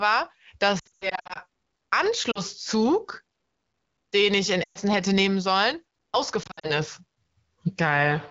war, dass der Anschlusszug, den ich in Essen hätte nehmen sollen, ausgefallen ist. Geil